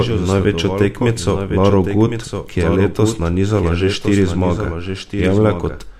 zasledovalko in največjo tekmico Laro Gut, ki je letos nanizala že štiri zmage,